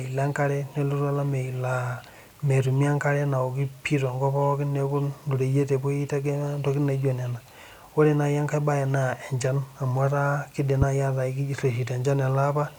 lenkare nelotu olameyu laa metumi enkare naokii pii tenkop pookin neeku oreyiet epuoi aitegemea intokitin naijo nena oree nayii enkae baee naa enchan amuu etaa keidim nayii ataa utesha enchan tele apaa